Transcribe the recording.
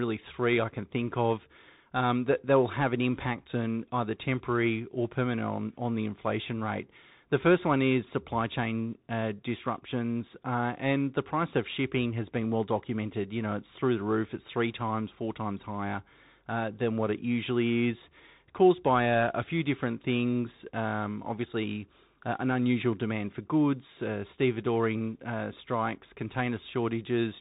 really three I can think of um, that they will have an impact on either temporary or permanent on, on the inflation rate. The first one is supply chain uh, disruptions, uh, and the price of shipping has been well documented. You know, it's through the roof, it's three times, four times higher uh, than what it usually is, caused by a, a few different things. Um, obviously, uh, an unusual demand for goods, uh, stevedoring uh, strikes, container shortages,